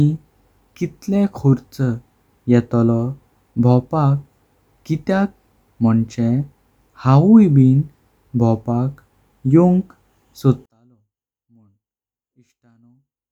कितलेम खर्च येतलो। भवपाक कित्याक मोन्चें हावहुई बिन भवपाक योंक सोटलो मुन इश्तानो